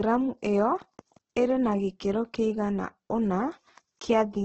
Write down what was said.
ĩyo ĩrĩ na gĩkĩro kĩigana ũna kĩa